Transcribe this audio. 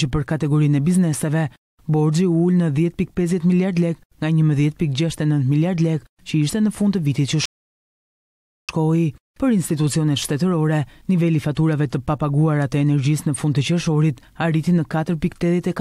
që për kategorinë e bizneseve Borgji u ul në 10.50 miliard lek nga 11.69 miliard lek që ishte në fund të vitit që shkoi. Për institucionet shtetërore, niveli faturave të papaguara të energjisë në fund të qershorit arriti në 4.84